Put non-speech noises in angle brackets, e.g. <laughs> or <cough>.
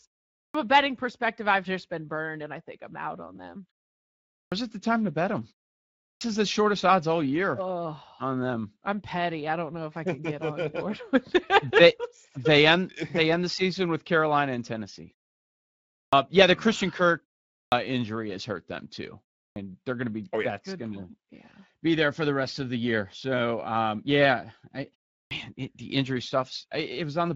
from a betting perspective, I've just been burned, and I think I'm out on them. Or is it the time to bet them? This is the shortest odds all year oh, on them. I'm petty. I don't know if I can get on <laughs> board <laughs> with this. They they end they end the season with Carolina and Tennessee. Uh, yeah, the Christian Kirk uh, injury has hurt them too, and they're going to be oh, yeah. that's going to yeah. be there for the rest of the year. So um, yeah, I, man, it, the injury stuff. It was on the